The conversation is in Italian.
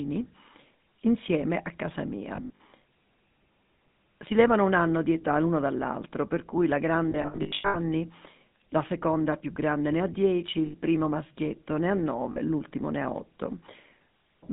insieme a casa mia. Si levano un anno di età l'uno dall'altro, per cui la grande ha 11 anni, la seconda più grande ne ha 10, il primo maschietto ne ha 9, l'ultimo ne ha 8.